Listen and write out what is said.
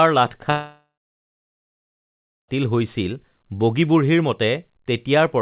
লাথ বাতিল হৈছিল বগী বুঢ়ীৰ মতে তেতিয়াৰ